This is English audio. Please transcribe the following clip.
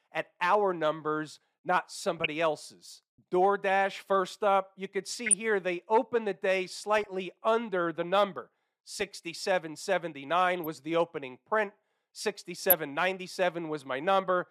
at our numbers, not somebody else's. DoorDash first up. You could see here they opened the day slightly under the number. 67.79 was the opening print. 67.97 was my number.